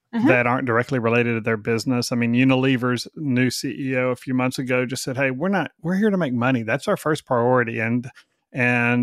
uh-huh. that aren't directly related to their business. I mean, Unilever's new CEO a few months ago just said, "Hey, we're not we're here to make money. That's our first priority." And and